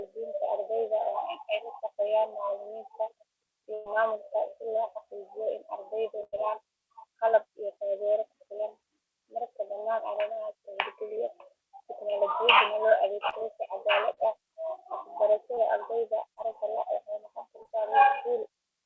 waalidiinta ardayda waa in ay la shaqeeyaan macallimiinta iyo maamulka si loo xaqiijiyo in ardaydu helaan qalab iyo taageero ku filan. Marka dhammaan arrimahaas la hirgaliyo tignoolajiyaduna loo adeegsado si caddaalad ah, waxbarashada ardayda aragga la’ waxay noqon kartaa mid guul